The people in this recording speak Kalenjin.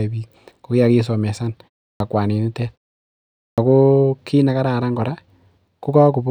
piik ko ye kakisomeshan lakwanittet . Ako kiit ne kararan kora ko kakopos